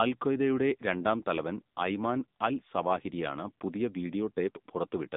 അൽ ഖ്വയ്ദയുടെ രണ്ടാം തലവൻ അയ്മാൻ അൽ സവാഹിരിയാണ് പുതിയ വീഡിയോ ടേപ്പ് പുറത്തുവിട്ടത്.